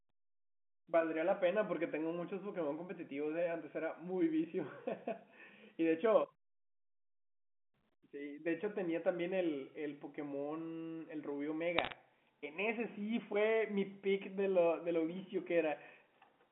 valdría la pena porque tengo muchos Pokémon competitivos, eh. Antes era muy vicio. Y de hecho, sí, de hecho tenía también el, el Pokémon, el Rubio Mega. En ese sí fue mi pick de lo, de lo vicio que era.